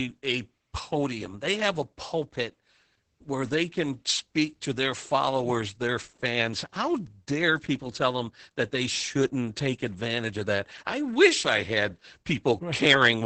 a podium. They have a pulpit where they can speak to their followers, their fans. How dare people tell them that they shouldn't take advantage of that? I wish I had people right. caring